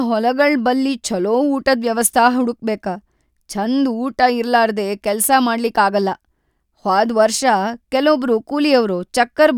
ಹೊಲಗೊಳ್‌ ಬಲ್ಲಿ ಛೊಲೋ ಊಟದ್‌ ವ್ಯವಸ್ಥಾ ಹುಡಕ್ಬೇಕ. ಛಂದ ಊಟಾ ಇರ್ಲಾರ್ದೇ ಕೆಲ್ಸಾ ಮಾಡ್ಲಿಕ್‌ ಆಗಲ್ಲಾ, ಹ್ವಾದ್‌ ವರ್ಷ ಕೆಲೊಬ್ರು ಕೂಲಿಯವ್ರು ಚಕ್ಕರ್‌